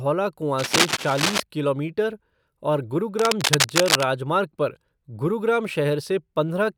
धौला कुँआ से चालीस किलोमीटर और गुरुग्राम झज्जर राजमार्ग पर गुरुग्राम शहर से पंद्रह